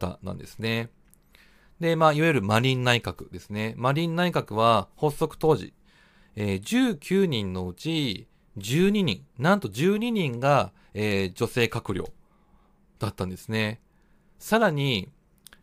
方なんですね。で、まあ、いわゆるマリン内閣ですね。マリン内閣は発足当時、えー、19人のうち12人、なんと12人が、えー、女性閣僚だったんですね。さらに、